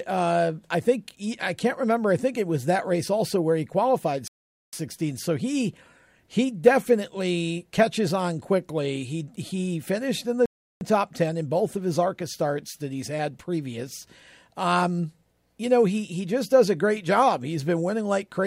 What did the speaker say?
uh, I think he, I can't remember. I think it was that race also where he qualified 16th. So he he definitely catches on quickly. He he finished in the top 10 in both of his ARCA starts that he's had previous. Um, you know, he he just does a great job. He's been winning like